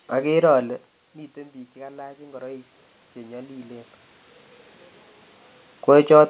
agere ale miten biik che ka laach ingoraik che nyalilen ko chotoon